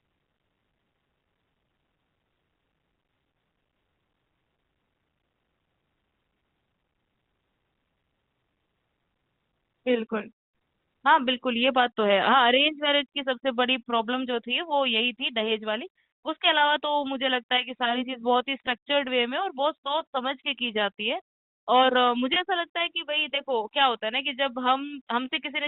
बिल्कुल हाँ बिल्कुल ये बात तो है हाँ अरेंज मैरिज की सबसे बड़ी प्रॉब्लम जो थी वो यही थी दहेज वाली उसके अलावा तो मुझे लगता है कि सारी चीज बहुत ही स्ट्रक्चर्ड वे में और बहुत सोच समझ के की जाती है और अ, मुझे ऐसा लगता है कि भाई देखो क्या होता है ना कि जब हम हमसे किसी ने